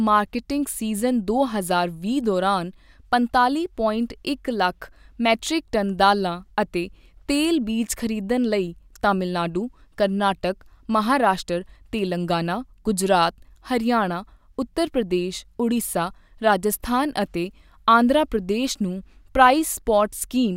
marketing season ਦੋ ਹਜ਼ਾਰ ਵੀਹ ਦੌਰਾਨ ਪੰਤਾਲੀ ਪੋਇੰਟ ਇੱਕ ਲੱਖ ਮੀਟਰਕ ਟਨ ਦਾਲਾਂ ਅਤੇ ਤੇਲ ਬੀਜ ਖਰੀਦਣ ਲਈ ਤਾਮਿਲਨਾਡੂ, ਕਰਨਾਟਕ, ਮਹਾਂਰਾਸ਼ਟਰ, ਤੇਲੰਗਾਨਾ, ਗੁਜਰਾਤ, ਹਰਿਆਣਾ, ਉੱਤਰ ਪ੍ਰਦੇਸ, ਉੜੀਸਾ, ਰਾਜਸਥਾਨ ਅਤੇ ਆਂਧਰਾ ਪ੍ਰਦੇਸ ਨੂੰ ਪ੍ਰਾਈਸ ਸਪੋਟ ਸਕੀਮ